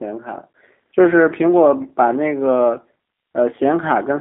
显卡，就是苹果把那个呃显卡跟